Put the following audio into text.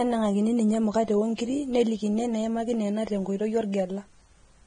Nenang'akini ninye emukate okiri nelikini enaimaki neno tenkoitoi orgela.